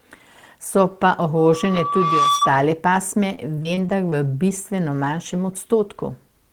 So pa ogrožene tudi ostale pasme, vendar v bistveno manjšem odstotku.